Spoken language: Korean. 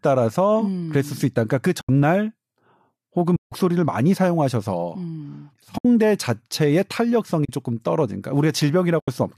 따라서 음. 그랬을 수 있다. 그러니까 그 전날 혹은 목소리를 많이 사용하셔서 음. 성대 자체의 탄력성이 조금 떨어진. 그러니까 우리가 질병이라고 할 수